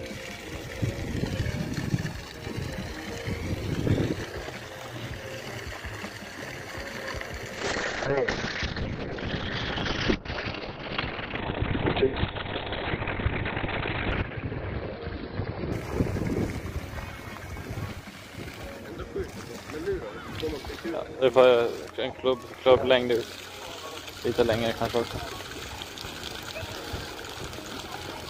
Tre. Full cheese. Ja, får en klubb, klubb längre ut. Lite längre kanske också.